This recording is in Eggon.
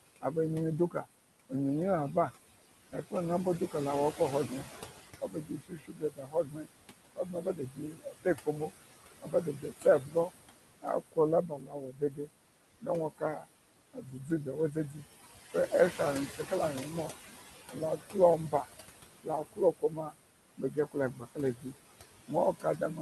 aba nyiñ duka unyuñyin aba, ekpla ñaa duka awo okhro ahogbren oba gi shri ishri gi da ahogbren, ahogbren ba da gi e takpu mbo, aba da gitse evgo okhro lo ba lo awo daidai, nga nwo kaa, so, udzudzu bi la wo dzadzi so, nwo iha eshra anwyeshekala anwyenmu la klo ombaa, la klo kuma bag klo egba kala gi, nwo kadama